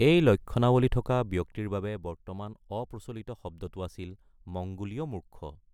এই লক্ষণাৱলী থকা ব্যক্তিৰ বাবে বৰ্তমাণ অপ্ৰচলিত শব্দটো আছিল মংগোলীয় মূৰ্খ।